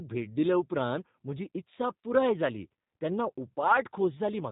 भेट दिले उपरांत म्हजी इत्सा पुराय जाली तेन्ना उपाट खोस जाली